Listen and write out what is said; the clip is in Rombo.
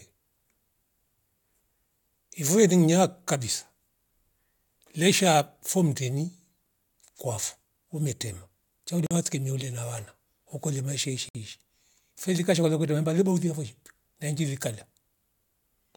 ivuwe ling nyava kabisa lesha fumdemi kwafo umetema charua chikie mirilwe na wana ukoli mei sheishi filika kasha valakute wemba himbo mfiavosha na ingiri kala